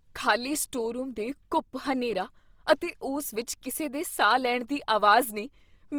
ਖ਼ਾਲੀ store room ਦੇ ਘੂੱਪ ਹਨੇਰਾ ਅਤੇ ਉਸ ਵਿੱਚ ਕਿਸੇ ਦੇ ਸਾਹ ਲੈਣ ਦੀ ਆਵਾਜ਼ ਨੇ